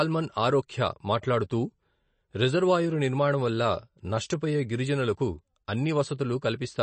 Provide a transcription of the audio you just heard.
salmon Arokhya మాట్లాడుతూ, reservoir నిర్మాణంవల్ల, నష్టపోయే గిరిజనులకు, అన్నివసతులు కల్పిస్తామని